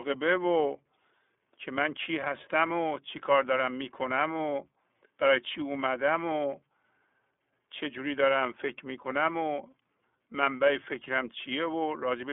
و که من چی هستم و چی کار دارم میکنم و برای چی اومدم و چه جوری دارم فکر میکنم و منبع فکرم چیه و راجب